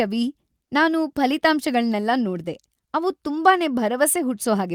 ರವಿ, ನಾನು ಫಲಿತಾಂಶಗಳ್ನೆಲ್ಲ ನೋಡ್ದೆ, ಅವು ತುಂಬಾನೇ ಭರವಸೆ ಹುಟ್ಸೋಹಾಗಿವೆ.